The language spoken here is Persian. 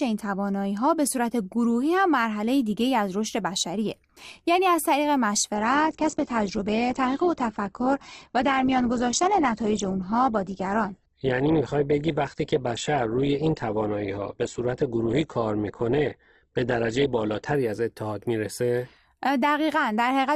این توانایی ها به صورت گروهی هم مرحله دیگه از رشد بشریه یعنی از طریق مشورت، کسب تجربه، تحقیق و تفکر و در میان گذاشتن نتایج اونها با دیگران یعنی میخوای بگی وقتی که بشر روی این توانایی ها به صورت گروهی کار میکنه به درجه بالاتری از اتحاد میرسه دقیقا در حقیقت